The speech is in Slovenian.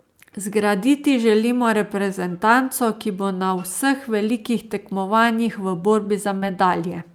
Zgraditi želimo reprezentanco, ki bo na vseh velikih tekmovanjih v borbi za medalje.